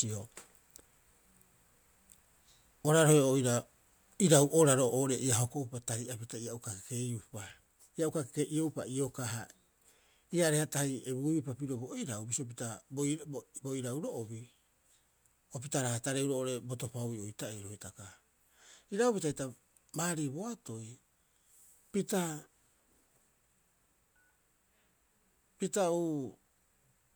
bisio, orarohe oira irau oraro oo'ore ia hokoupa tari'apita ia uka kekeiupa, ia uka kekeioupa iokaa ha iaareha tahi ebuiupa pirio bo irau bisio pita bo irauro'obi opita raatare roo'ore bo topauii oita'iro hitaka. Iraupita hita baari boatoi pita, pita uu.